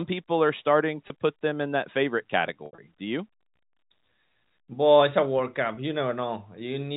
people are starting to put them in that favorite category? Do you? Boy, it's a World Cup. You never know. You need